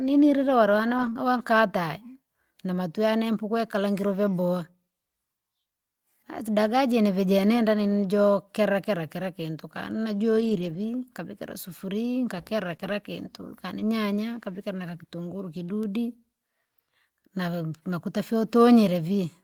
nini lilolwa nkatae. Namatwane mpukwe kalangire uvyabowa, azdagaje nivije nenda nini jo- kerakera kira kintu kanajoile vii kavikira sufurii nkakera kira kintu, kaninyanya, kavikira nakakitunguru kidudi. nak- makuta fyotonyere vii,